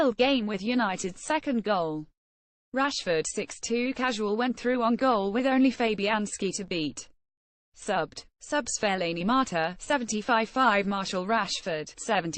game with United's second goal. Rashford 6-2 casual went through on goal with only Fabianski to beat subbed. Subs Fellaini Mata, 75-5 Martial Rashford,